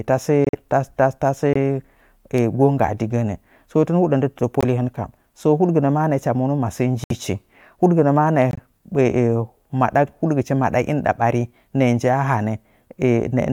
tasə tasə gongga a digən. Tɨn huɗə ndɨ tətə poli hɨn kam so huɗgɨnə maa nəə hɨcha momu masəə njiichi, huɗgɨnə maa nəə, maɗa, huɗgɨchi maɗa ɓarin nəə nji a hanə, nəə